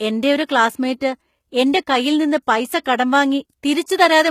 എന്‍റെ ഒരു ക്ലാസ്സ്മേറ്റ് എന്‍റെ കൈയിൽ നിന്ന് പൈസ കടം വാങ്ങി തിരിച്ച് തരാതെ